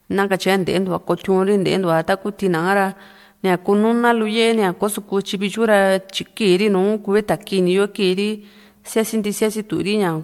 nakatye ntee ntua kotiu´n ri ntentua taku tina ka´ra ni´a kununa lu ye´e ni´a ko´so kutyi vityura tyi kiiri nú kubeta kini yo kiiri síasi ntii síasi tu ri ña